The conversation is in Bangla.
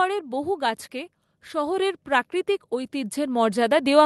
বহু গাছকে শহরের প্রাকৃতিক ঐতিহ্যের মর্যাদা দেওয়া